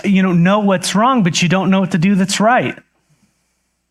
you know, know what's wrong, but you don't know what to do that's right?